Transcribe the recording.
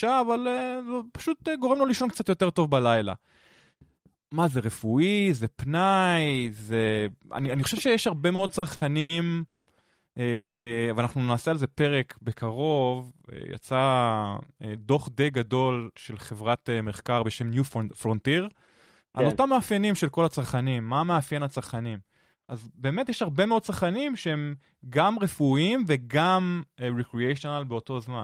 קשה, אבל אה, פשוט גורם לו לישון קצת יותר טוב בלילה. מה זה רפואי, זה פנאי, זה... אני, אני חושב שיש הרבה מאוד צרכנים, ואנחנו נעשה על זה פרק בקרוב, יצא דוח די גדול של חברת מחקר בשם New Frontier. כן. על אותם מאפיינים של כל הצרכנים, מה מאפיין הצרכנים. אז באמת יש הרבה מאוד צרכנים שהם גם רפואיים וגם אה, recreational באותו זמן.